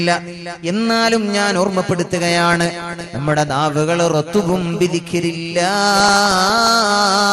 എന്നാലും ഞാൻ ഓർമ്മപ്പെടുത്തുകയാണ് നമ്മുടെ നാവുകൾ റത്തുകും വിധിക്കരില്ല